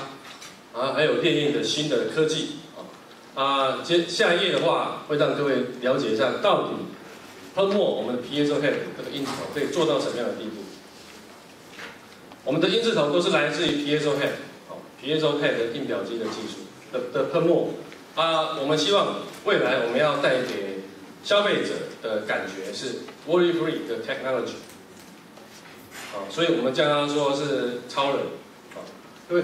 啊，还有电影的新的科技，啊，啊，接下一页的话会让各位了解一下到底喷墨我们的 P S O Head 这个印头可以做到什么样的地步。我们的印制头都是来自于 P S O Head，哦，P S O Head 的印表机的技术的的喷墨，啊，我们希望未来我们要带给消费者的感觉是 worry-free 的 technology。啊，所以我们将他说是超人，啊，各位